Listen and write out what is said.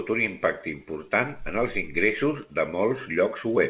un impacte important en els ingressos de molts llocs